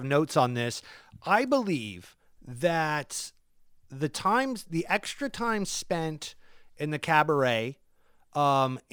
notes on this. I believe that the times, the extra time spent in the cabaret, um,